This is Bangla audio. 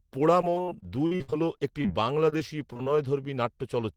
পোড়ামন দুই হল একটি বাংলাদেশী প্রণয়ধর্মী নাট্য